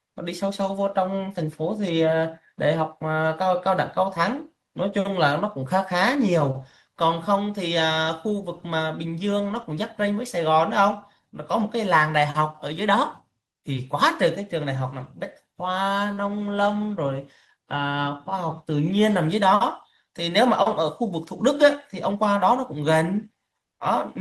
còn đi sâu sâu vô trong thành phố thì à, đại học à, cao cao đẳng Cao Thắng nói chung là nó cũng khá khá nhiều còn không thì à, khu vực mà Bình Dương nó cũng giáp ranh với Sài Gòn đó không nó có một cái làng đại học ở dưới đó thì quá trời các trường đại học là bách khoa nông lâm rồi à, khoa học tự nhiên nằm dưới đó thì nếu mà ông ở khu vực Thủ Đức á, thì ông qua đó nó cũng gần đó.